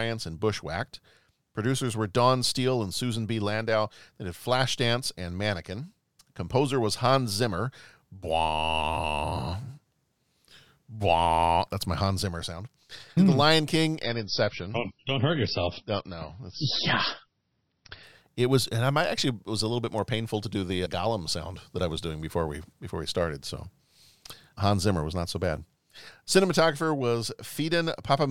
Giants, and Bushwhacked. Producers were Dawn Steel and Susan B. Landau. They did Flashdance and Mannequin. Composer was Hans Zimmer. Blah. Blah. That's my Hans Zimmer sound. Mm. The hmm. Lion King and Inception. don't hurt yourself. Don't know. Yeah. It was, and I might actually it was a little bit more painful to do the uh, Gollum sound that I was doing before we before we started. So Hans Zimmer was not so bad. Cinematographer was Fidan Papa